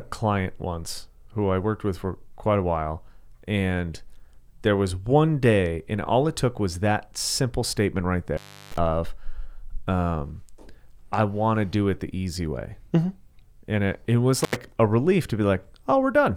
client once who I worked with for quite a while. And there was one day, and all it took was that simple statement right of, um, I want to do it the easy way. Mm-hmm. And it, it was like a relief to be like, oh, we're done.